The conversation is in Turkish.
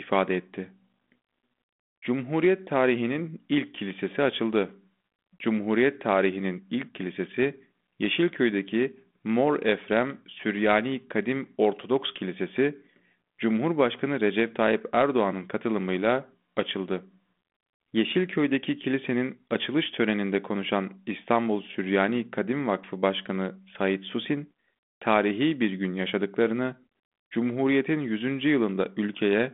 ifade etti. Cumhuriyet tarihinin ilk kilisesi açıldı. Cumhuriyet tarihinin ilk kilisesi Yeşilköy'deki Mor Efrem Süryani Kadim Ortodoks Kilisesi Cumhurbaşkanı Recep Tayyip Erdoğan'ın katılımıyla açıldı. Yeşilköy'deki kilisenin açılış töreninde konuşan İstanbul Süryani Kadim Vakfı Başkanı Said Susin, tarihi bir gün yaşadıklarını Cumhuriyet'in 100. yılında ülkeye